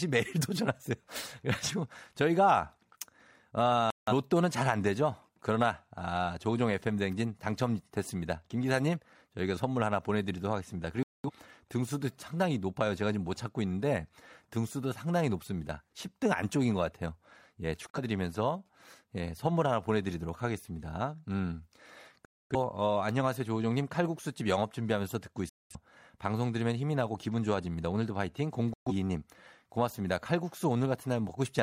매일 도전하세요. 그래가지고 저희가 아, 로또는 잘 안 되죠. 그러나 아, 조우종 FM 댕진 당첨됐습니다. 김 기사님 저희가 선물 하나 보내드리도록 하겠습니다. 그리고 등수도 상당히 높아요. 제가 지금 못 찾고 있는데 등수도 상당히 높습니다. 10등 안쪽인 것 같아요. 예, 축하드리면서 예, 선물 하나 보내드리도록 하겠습니다. 음. 그리고 어, 안녕하세요 조우종님 칼국수집 영업 준비하면서 듣고 있어요. 방송 들으면 힘이 나고 기분 좋아집니다. 오늘도 파이팅 0922님 고맙습니다. 칼국수 오늘 같은 날 먹고 싶지